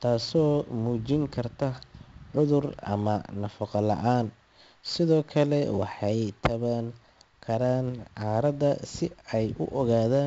taasoo muujin karta cudur ama nafaqo la’aan. Sidoo kale, waxay taaban karaan carrada si ay u ogaadaan